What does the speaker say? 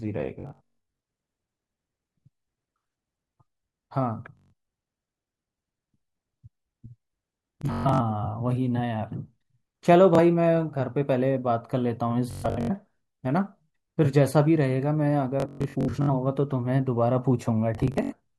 easy रहेगा हाँ हाँ वही ना यार चलो भाई मैं घर पे पहले बात कर लेता हूँ इस बारे में है ना फिर जैसा भी रहेगा मैं अगर कुछ पूछना होगा तो तुम्हें दोबारा पूछूंगा ठीक है